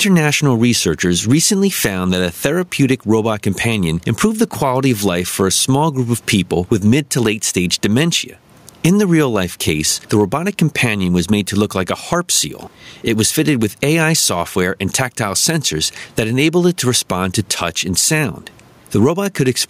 international researchers recently found that a therapeutic robot companion improved the quality of life for a small group of people with mid to late stage dementia. In the real life case, the robotic companion was made to look like a harp seal. It was fitted with AI software and tactile sensors that enabled it to respond to touch and sound. The robot could express